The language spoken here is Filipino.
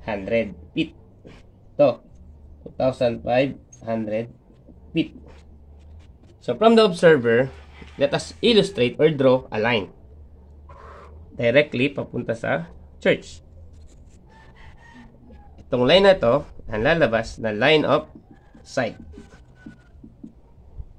feet. Ito, 2,500 feet. So from the observer, let us illustrate or draw a line directly papunta sa church. Itong line na to, ang lalabas na line of sight.